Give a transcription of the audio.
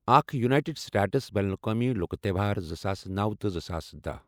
اکھ United States, بین الاقوٲمی لُکہٕ تہوار، زٕساس نوَ تہٕ زٕساس دہَ۔